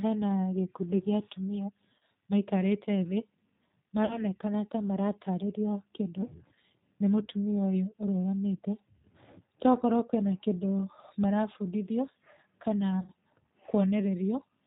hena gĩkundi kĩa atumia maikarĩte thĩ, maraonekana ta maratarĩrio kĩndu nĩ mũtumia ũyũ ũrũgamĩte. Tokorwo kwĩna Kĩndu marabundithio kana kwonererio